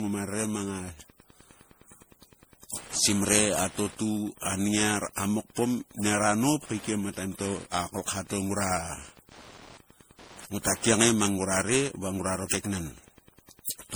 rere manga simre. atatu anngiar. a mokpom nera noup kaikiem. a kolkha to ngota kiengae mang ngrua re va ngruaro keknen.